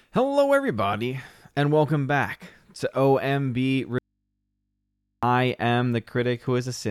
Hello, everybody, and welcome back to OMB I am the critic who is a